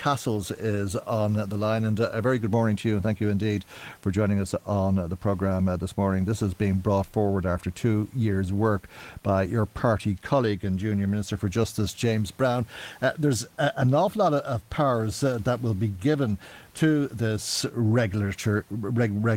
Cassells is on the line, and uh, a very good morning to you, and thank you indeed for joining us on the programme uh, this morning. This is being brought forward after two years' work by your party colleague and Junior Minister for Justice, James Browne. Uh, there's a, an awful lot of powers uh, that will be given to this regulator. Reg-